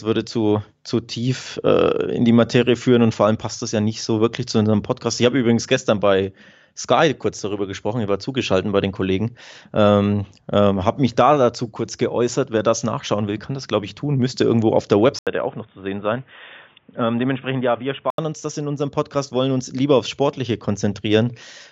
würde zu, zu tief äh, in die Materie führen und vor allem passt das ja nicht so wirklich zu unserem Podcast. Ich habe übrigens gestern bei Sky kurz darüber gesprochen. Ich war zugeschaltet bei den Kollegen. Ähm, ähm, habe mich da dazu kurz geäußert. Wer das nachschauen will, kann das, glaube ich, tun. Müsste irgendwo auf der Webseite auch noch zu sehen sein. Ähm, dementsprechend, ja, wir sparen uns das in unserem Podcast, wollen uns lieber aufs Sportliche konzentrieren.